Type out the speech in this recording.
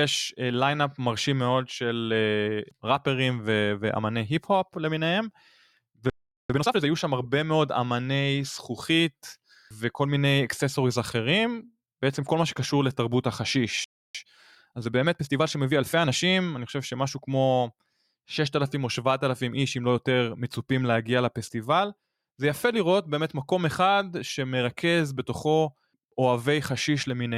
יש אה, ליינאפ מרשים מאוד של אה, ראפרים ואמני היפ-הופ למיניהם. ובנוסף לזה יהיו שם הרבה מאוד אמני זכוכית וכל מיני אקססוריז אחרים, בעצם כל מה שקשור לתרבות החשיש. אז זה באמת פסטיבל שמביא אלפי אנשים, אני חושב שמשהו כמו 6,000 או 7,000 איש, אם לא יותר, מצופים להגיע לפסטיבל. זה יפה לראות באמת מקום אחד שמרכז בתוכו אוהבי חשיש